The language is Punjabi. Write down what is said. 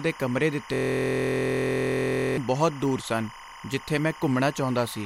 ਦੇ ਕਮਰੇ ਦਿੱਤੇ ਬਹੁਤ ਦੂਰ ਸਨ ਜਿੱਥੇ ਮੈਂ ਘੁੰਮਣਾ ਚਾਹੁੰਦਾ ਸੀ।